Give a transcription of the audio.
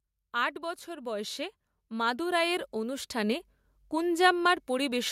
আট বছর বয়সে মাদুরাইয়ের অনুষ্ঠানে কূঞ্জাম্মার পরিবেশন